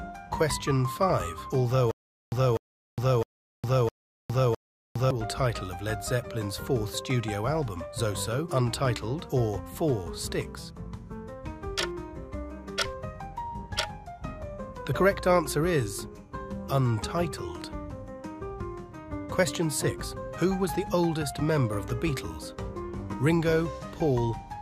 Question 5. Although actual title of Led Zeppelin's fourth studio album, Zoso, Untitled, or Four Sticks? The correct answer is Untitled. Question 6. Who was the oldest member of the Beatles? Ringo, Paul,